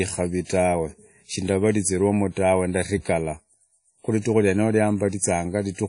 ikari tawe, shindararizwa mu tawwe ndarigala khu ridiku ryenero mbarızanga